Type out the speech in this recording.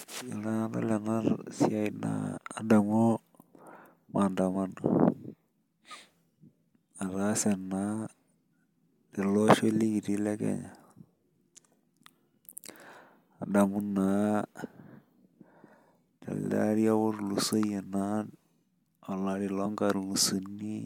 Iyiolo enadol ena siai nadamu maandamno. etaase ena telosho likitio le kenya. etaasa naa tele ari ake likitio loo nkalisuni.